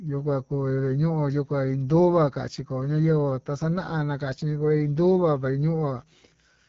ño'o vakui ño'ó, ñonokaí yungua kachí koñayenguó taxana'a nakaxhi kuein nduu aveñuá